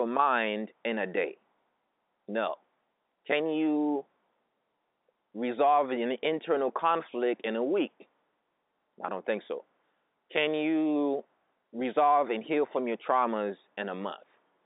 mind in a day? No. Can you resolve an internal conflict in a week? I don't think so. Can you resolve and heal from your traumas in a month?